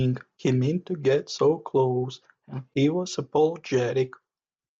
he meant to get so close and he was apologetic.